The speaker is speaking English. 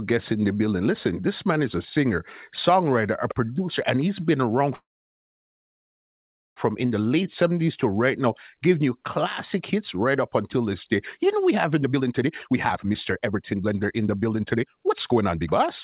guest in the building. Listen, this man is a singer, songwriter, a producer, and he's been around from in the late 70s to right now, giving you classic hits right up until this day. You know, we have in the building today, we have Mr. Everton Blender in the building today. What's going on, Big Boss?